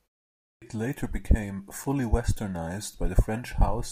It later became fully westernised by the French House